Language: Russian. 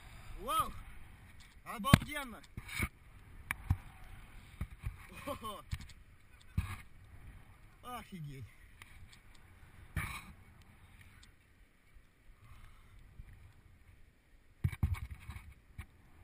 Вау! Обалденно! Охо! Офигеть!